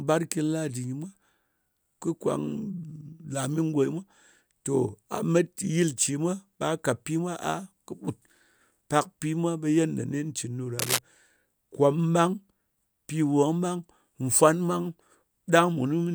barkin ldi ɗimwa kɨ kwan lamingo ɗimwan to a mat yilce gyi mwa ɓa a kat pimwa a kɨ ɓut pak pimwa ɓa kanda nen cin ɗo ɗa ɓang kom ɓang, pi wong ɓang twang ɓang, ɗang muni